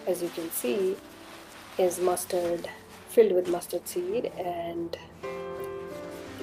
as you can see is mustard filled with mustard seed and